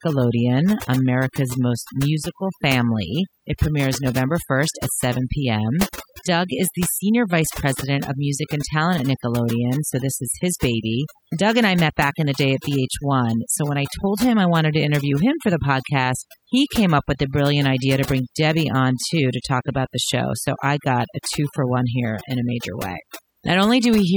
Nickelodeon, America's Most Musical Family. It premieres November 1st at 7 p.m. Doug is the senior vice president of music and talent at Nickelodeon. So this is his baby. Doug and I met back in the day at VH1. So when I told him I wanted to interview him for the podcast, he came up with the brilliant idea to bring Debbie on too to talk about the show. So I got a two for one here in a major way. Not only do we